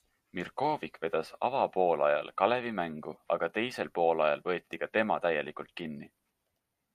Mirkovic vedas avapoolajal Kalevi mängu, aga teisel poolajal võeti ka tema täielikult kinni.